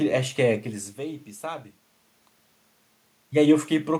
aquele, acho que é aqueles vapes, sabe? E aí eu fiquei